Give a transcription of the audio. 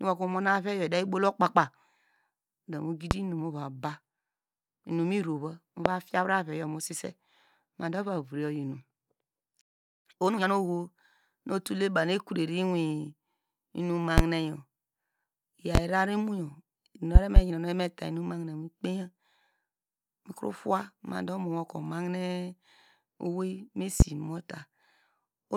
mu mu aveyor ida bow okpapa, mu gidinu mirova mutiya vri evejor, ohonu oyan ohonu otule baw nu ekrori inum mahineyor, yaw irara imoyor kpey, oso toy matubo omo woka omahine ewei mu esinu muta